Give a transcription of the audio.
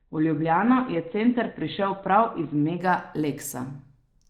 V Ljubljano je center prišel prav iz Mega Leksa.